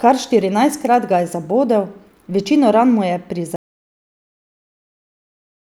Kar štirinajstkrat ga je zabodel, večino ran mu je prizadejal